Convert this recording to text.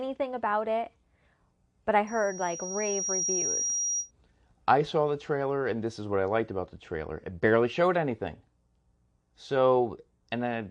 anything about it, but I heard like rave reviews. I saw the trailer, and this is what I liked about the trailer. It barely showed anything. So, and I